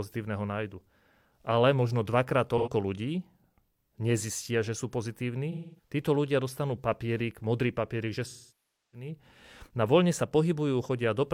pozitívneho nájdu. Ale možno dvakrát toľko ľudí nezistia, že sú pozitívni. Títo ľudia dostanú papierik, modrý papierik, že Na voľne sa pohybujú, chodia do